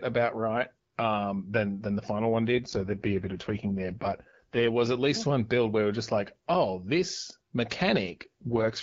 about right, um, than than the final one did. So there'd be a bit of tweaking there, but there was at least one build where we were are just like, oh, this mechanic works